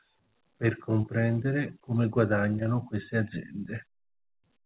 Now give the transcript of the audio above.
Per comprendere come guadagnano queste aziende.